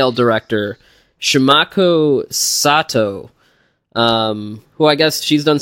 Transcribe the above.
director, Shimako Sato, um, who I guess she's done